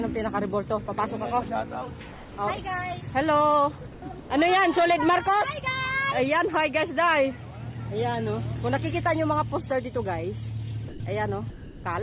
ang pinaka-revolto. Papasok ako. Oh. Hi ah, guys. Hello. Ano yan? Solid Marcos? Hi guys. Ayan, hi guys, dai. Ayan oh. Kung nakikita niyo mga poster dito, guys. Ayan oh, kalat.